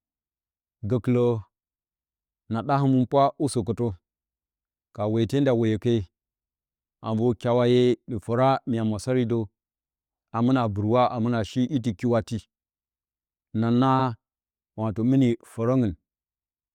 gəkɨlə na ɗa həmɨnpwa usəkətəka wete nda weyo ke, a vor kyawahye dɨ fəra mya mwasari də, a mɨna virwa a mɨnaa shi i tɨ kyiwati, na naa wato mɨni fərəngɨn